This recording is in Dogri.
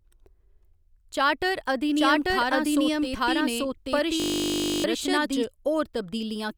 चार्टर अधिनियम ठारां सौ तेत्ती ने परिशद संरचना च होर तब्दीलियां